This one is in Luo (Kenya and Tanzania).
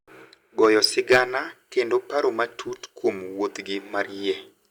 Goyo sigana, kendo paro matut kuom wuodhgi mar yie,